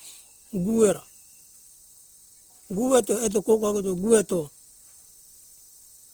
guwera guweto eto ko kago to eto guweto